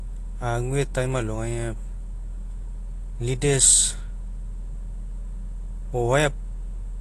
ague time alogai aga, leaders o'oae